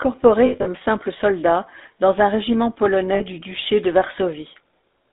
incorporé comme simple soldat dans un régiment polonais du Duché de Varsovie.